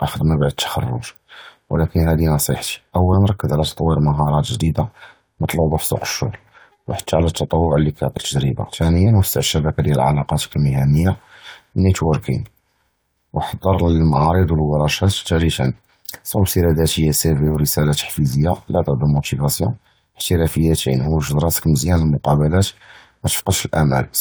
חֻ'דְמָה בְּעַד שָׁהּ, וְלָקִין הַדִּי נְצִיחָתִי, אוּלַאן רַכִּיז עַלַהָא תְּטְווִיר מַהַارַאת גְּדִידָה מֻטְלֻובָה פִי סוּקּ אִל-שּׁוּל וּבְחַתּ אִל-תְּטַווּעּ לִי קִיְעַטִי כְתַגְרְבָּה, תַּאנִי וַסִּע אִל-שְבַּקָּה דִיַּל עְלַאקַּאתֶכּ אִל-מִהְנִיָּה נֵיטְוַארְקִינְג וְאִחְדֵּר אִל-מְעַרָד וְאִל-וֹרְשָּאט, תַּלִיתָה צַאוּב סִירָה זָאתִיָּה סִיְוי וְרִיסַאלַה תַּחְפִיזִיָּה אִחְתִרָאפִיָּה, גַ'ד רַסְכּ מְזְיַאן לִל-מֻקָּابَلַאת, מַתְפַקְּדִּיש אַלְאֻמַל,